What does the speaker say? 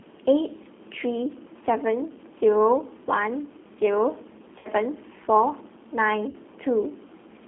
eight three seven Zero one Zero seven four nine two